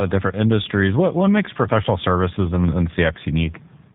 of different industries. What what makes professional services and, and CX unique?